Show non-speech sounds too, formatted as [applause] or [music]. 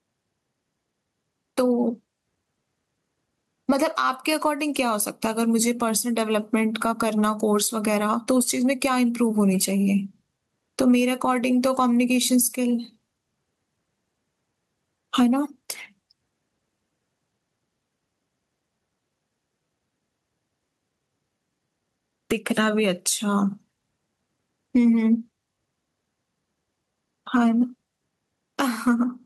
तो मतलब आपके अकॉर्डिंग क्या हो सकता है अगर मुझे पर्सनल डेवलपमेंट का करना कोर्स वगैरह तो उस चीज में क्या इम्प्रूव होनी चाहिए तो मेरे अकॉर्डिंग तो कम्युनिकेशन स्किल है ना दिखना भी अच्छा हम्म हम्म हाँ ना [laughs]